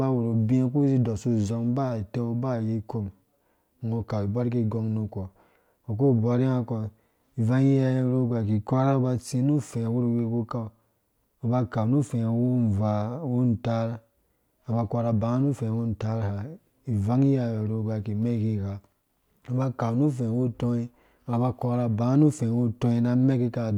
awuru ubii, ungo ukpuri uzi udosu uzhɔng ba utɛu ba kikɔm ungo ukan ibɔrh kigɔng nukpɔ ungo uku ubere nna kɔ ivang yiryɛ urogoa ki ikora aba tsi nu ufɛ wurwi ungo ku ukau, ungo uba akau nuufɛ uwuvaa, uwurntaar unga ba akora banga mu ufɛ wu ntaar ha ivang yihayɔ urogoa kamɛ ighigha. ungo uba akau nu ufɛ uwu tɔi unga ba akora gbanga nu afɛ uwu utɔi na amɛ kika